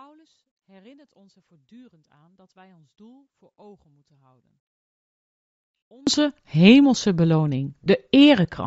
Paulus herinnert ons er voortdurend aan dat wij ons doel voor ogen moeten houden. Onze hemelse beloning, de erekrans.